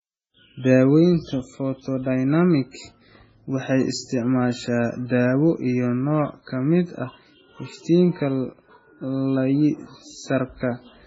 Daawaynta Photodynamic waxay isticmaashaa daawo iyo nooc ka mid ah iftiinka laysarka